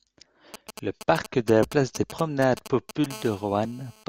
Le parc de la place des Promenades Populle de Roanne